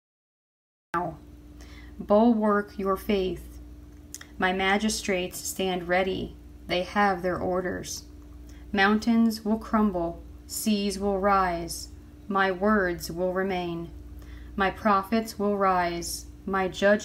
Gain now. Bulwark your faith. My magistrates stand ready. They have their orders. Mountains will crumble, seas will rise, my words will remain. My prophets will rise, my judges